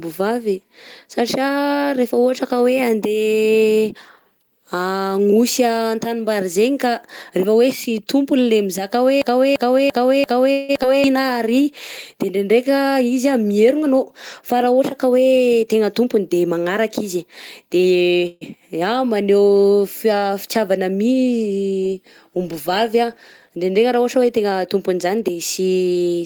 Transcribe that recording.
omby vavy satria rehefa ohatra ka hoe andeha agnosy an-tanimbary zegny ka rehefa hoe tsy tompony le mizaka hoe na arÿ de ndrendreka izy an mierogna anao fa raha ohatra ka hoe tegna tompony de magnaraka izy, de ya magneho fitiavana mi omby vavy ndrendreka raha ohatra hoe tegna tompony njany de sy